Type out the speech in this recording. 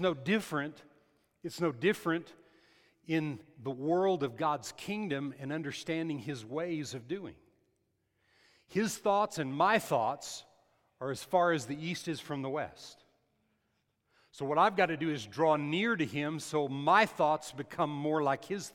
no different. It's no different in the world of God's kingdom and understanding his ways of doing. His thoughts and my thoughts are as far as the east is from the west. So, what I've got to do is draw near to him so my thoughts become more like his